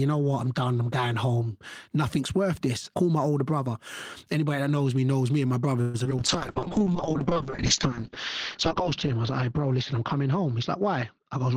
know what? I'm done. I'm going home. Nothing's worth this. Call my older brother. Anybody that knows me knows me and my brother's real type. But I mm. called my older brother at this time. So I goes to him. I was like, hey, bro, listen, I'm coming home. He's like, why? I goes,